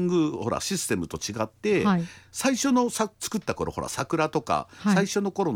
ングほらシステムと違って、はい、最初のさ作った頃ほら「桜」とか、はい、最初の頃